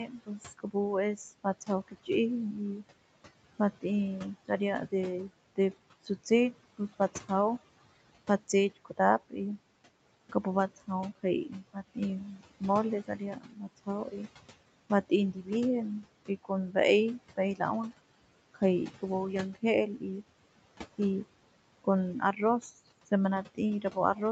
pus kupu es batsajau kich'ijiñ y bat'ey saria de de sutse'ch pus batsajau batse'ech kutap y kupu batsajau jay bat'ey mole saria batsajau y bat'ey ndibiejen y con ba'ey ba'ey la'ua kjay kupu ya ng'ejel y y con arroz se manat'ey rapu arroz